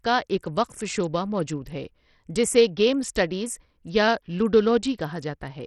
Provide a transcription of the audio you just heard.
کا ایک وقف شعبہ موجود ہے جسے گیم اسٹڈیز یا لوڈولوجی کہا جاتا ہے۔